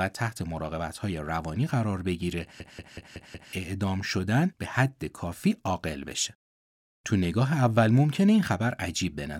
باید تحت مراقبت های روانی قرار بگیره اعدام شدن به حد کافی عاقل بشه. تو نگاه اول ممکنه این خبر عجیب به